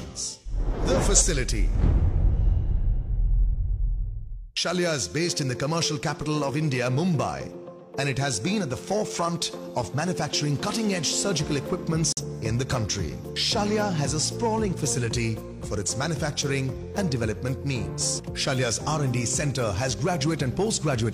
The facility. Shalya is based in the commercial capital of India, Mumbai, and it has been at the forefront of manufacturing cutting-edge surgical equipments in the country. Shalya has a sprawling facility for its manufacturing and development needs. Shalya's R&D center has graduate and postgraduate